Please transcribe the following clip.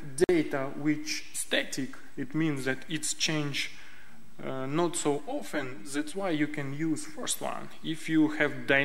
data which static, it means that it's changed uh, not so often, that's why you can use first one. If you have